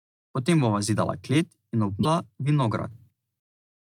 Potem bova zidala klet in obnavljala vinograd.